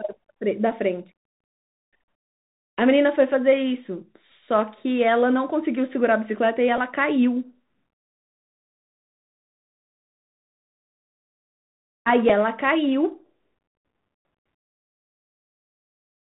da fre- da frente. A menina foi fazer isso, só que ela não conseguiu segurar a bicicleta e ela caiu. Aí ela caiu